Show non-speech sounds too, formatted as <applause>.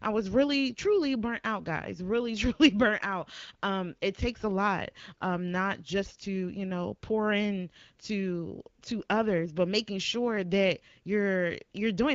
I was really truly burnt out, guys. Really <laughs> truly burnt out. Um, it takes a lot, um, not just to you know pour in to to others, but making sure that you're you're doing